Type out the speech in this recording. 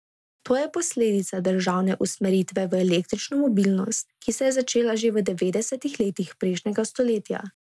To je posledica državne usmeritve v električno mobilnost, ki se je začela že v devetdesetih letih prejšnjega stoletja.